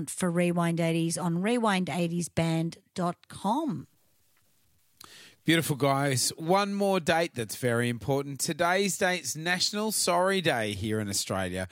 for Rewind 80s on rewind80sband.com. Beautiful, guys. One more date that's very important. Today's date's National Sorry Day here in Australia,